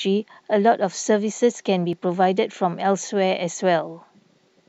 a lot of services can be provided from elsewhere as well